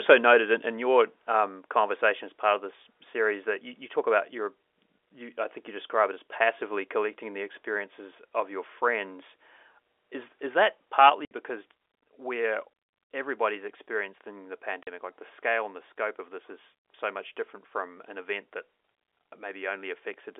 also noted in, in your um, conversation as part of this series that you, you talk about your, you, I think you describe it as passively collecting the experiences of your friends. Is is that partly because we're everybody's experiencing the pandemic, like the scale and the scope of this is so much different from an event that maybe only affects a